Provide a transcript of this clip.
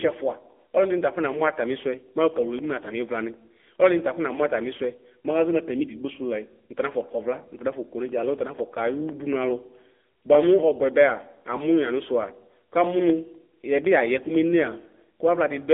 ɛfʋa ɔlɔdini ta afɔnamʋ atami sʋɛ mɔkawli emʋ nʋ atanivlani ɔlɔdini ta akɔnamʋ atamisʋe mazɔ nʋ atami dʋgbo sʋlɛ nʋ tanafɔ kɔvla nʋ tana fɔkɔnedza alo nʋ tanafɔ kayʋ ʋdʋnʋ alʋ bʋa mʋ ɔbʋɛbɛa amʋ nʋ yanʋ sua kamʋ nʋ yɛbi yayɛ kɔnenea kʋ avladi dʋ